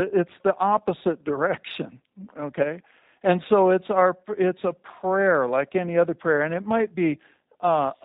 that it's the opposite direction, okay? And so it's our it's a prayer like any other prayer and it might be uh,